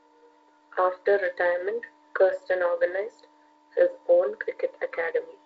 After retirement, Kirsten organized his own cricket academy.